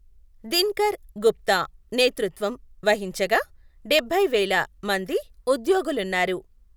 దినకర్ గుప్తా నేతృత్వం వహించగా, డభైవేల మంది ఉద్యోగులున్నారు.